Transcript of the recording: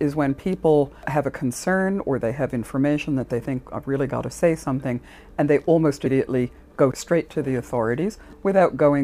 is when people have a concern or they have information that they think, I've really got to say something, and they almost immediately go straight to the authorities without going